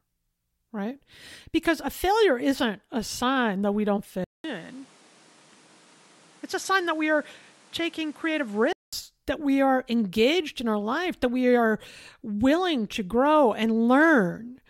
Right? Because a failure isn't a sign that we don't fit in. It's a sign that we are taking creative risks that we are engaged in our life, that we are willing to grow and learn.